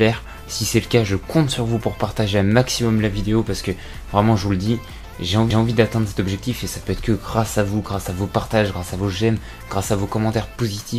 plaire. Si c'est le cas, je compte sur vous pour partager un maximum la vidéo parce que vraiment, je vous le dis, j'ai envie d'atteindre cet objectif et ça peut être que grâce à vous, grâce à vos partages, grâce à vos j'aime, grâce à vos commentaires positifs